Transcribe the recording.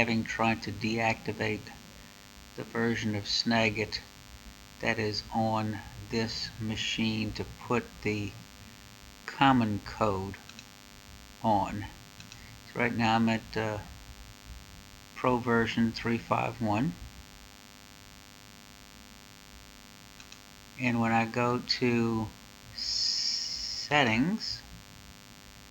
having trying to deactivate the version of Snagit that is on this machine to put the common code on. So right now I'm at uh, Pro version 351 and when I go to settings